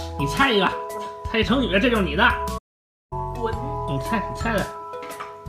你猜一个，猜一成语，这就是你的。你猜，你猜猜，